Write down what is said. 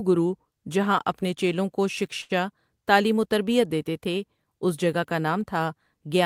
گرو جہاں اپنے چیلوں کو شکشہ تعلیم وتربیت دیتے تھے اس جگہ کا نام تھا